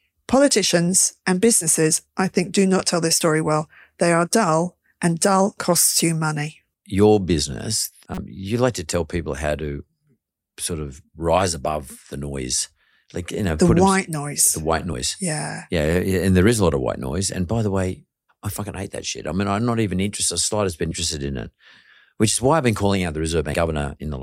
Politicians and businesses, I think, do not tell this story well. They are dull and dull costs you money. Your business, um, you like to tell people how to sort of rise above the noise. Like, you know, the white noise. The white noise. Yeah. Yeah. And there is a lot of white noise. And by the way, I fucking hate that shit. I mean, I'm not even interested, the slightest bit interested in it, which is why I've been calling out the Reserve Bank governor in the